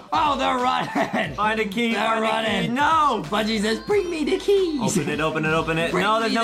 Oh, they're running. Find a key. They're find running. A key. No. Budgie says bring me the keys. Open it, open it, open it. Bring no, there's no